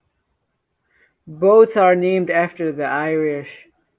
Both are named after the Irish